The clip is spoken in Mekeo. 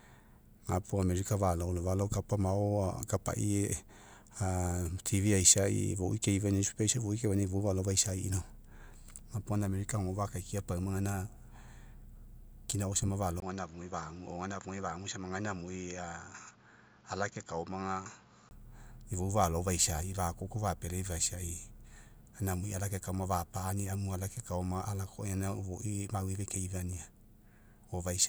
Gapo america falao laoma, falao kapa mao kapai tv aisai, foi keifania, aoai foi keifania, ifou falao faisa laoma. Gapo america agofa'a akaikia pauma, kina agao sama falao gaina afugai fagu or gaina afugai fagu sama, gaina amui gaina amui ala kekaoma, ifou falao faisa, fa koko fa pealai faisai, gaina amui ala'kekaoma fapa'ani amu ala kekaoma, alakoai agau foi mauai fekevani o faisai.